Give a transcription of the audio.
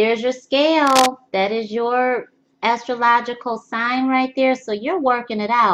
there's your scale. That is your astrological sign right there. So you're working it out.